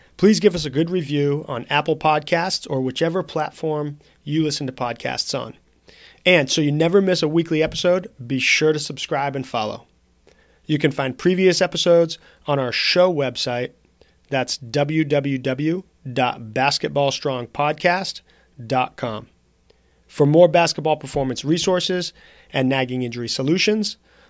please give us a good review on Apple Podcasts or whichever platform you listen to podcasts on. And so you never miss a weekly episode, be sure to subscribe and follow. You can find previous episodes on our show website. That's www.basketballstrongpodcast.com. For more basketball performance resources and nagging injury solutions,